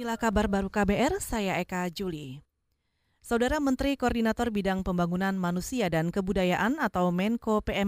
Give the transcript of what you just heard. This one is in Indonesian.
Inilah kabar baru KBR, saya Eka Juli. Saudara Menteri Koordinator Bidang Pembangunan Manusia dan Kebudayaan atau Menko PMK